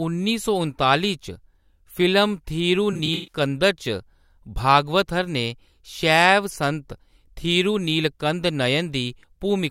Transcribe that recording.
उन्नी सौ उनतालीं च फिल्म थिरुनीलकंदर च भागवथर ने शैव संत थिरुनीलकंद नयन दी भूमिका